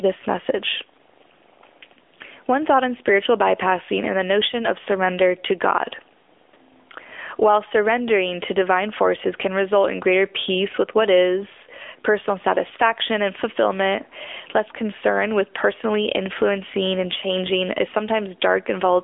this message. One thought on spiritual bypassing and the notion of surrender to God. While surrendering to divine forces can result in greater peace with what is, personal satisfaction and fulfillment, less concern with personally influencing and changing a sometimes dark and